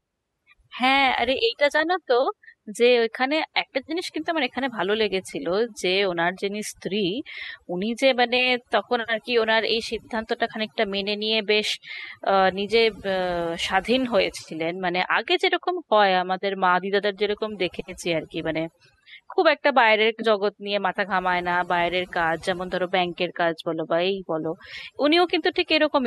হ্যাঁ আরে এইটা জানো তো যে ওইখানে একটা জিনিস কিন্তু আমার এখানে ভালো লেগেছিল যে ওনার যিনি স্ত্রী উনি যে মানে তখন আর কি ওনার এই সিদ্ধান্তটা খানিকটা মেনে নিয়ে বেশ আহ, নিজে আহ, স্বাধীন হয়েছিলেন মানে আগে যেরকম হয় আমাদের মা দিদাদের যেরকম দেখেছি আর কি মানে খুব একটা বাইরের জগৎ নিয়ে মাথা ঘামায় না বাইরের কাজ যেমন ধরো ব্যাংকের কাজ বলো বা এই বলো উনিও কিন্তু ঠিক এরকমই